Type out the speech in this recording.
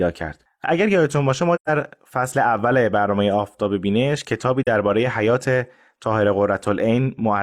کرد اگر یادتون باشه ما در فصل اول برنامه آفتاب بینش کتابی درباره حیات تاهر این